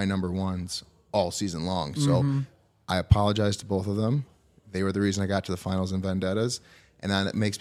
number ones all season long. So mm-hmm. I apologize to both of them. They were the reason I got to the finals and vendettas. And that makes